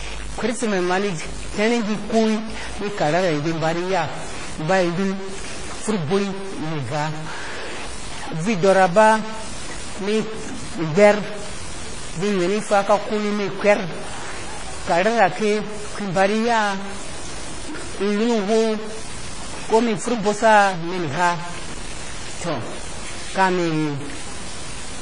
Kwɛr itsɛmha imaa ni tɛrhã ngge koi ni karha rha ngge ba nu iya ba rhun fur ũboi mɛn gha abvurdɔrh aba mɛn gbɛr zĩ ngwhɛ̃ ni fa ka koi mɛn kwɛr karba kirrake kũ mba rhi iya ni rhun uwou ko mɛn pfur bosa mɛn gha tɔ kame